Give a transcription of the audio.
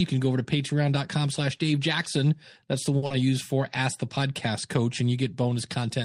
you can go over to patreon.com slash Dave Jackson. That's the one I use for Ask the Podcast Coach, and you get bonus content